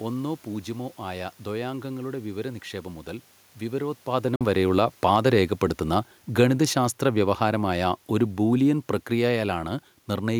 ഒന്നോ പൂജ്യമോ ആയ ദ്വയാങ്കങ്ങളുടെ വിവരനിക്ഷേപം മുതൽ വിവരോത്പാദനം വരെയുള്ള പാത രേഖപ്പെടുത്തുന്ന ഗണിതശാസ്ത്ര വ്യവഹാരമായ ഒരു ബൂലിയൻ പ്രക്രിയയാലാണ്